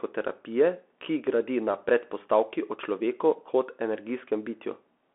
psihoterapije, ki gradi na predpostavki o človeku kot energijskem bitju.